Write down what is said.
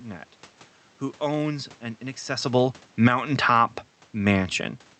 Martinet, who owns an inaccessible mountaintop mansion.